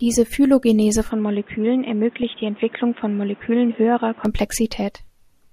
Diese „Phylogenese“ von Molekülen ermöglicht die Entwicklung von Molekülen höherer Komplexität.